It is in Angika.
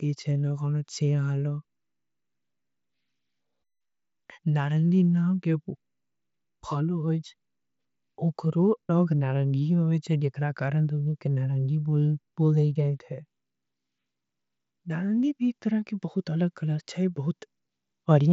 बहुत बढ़िया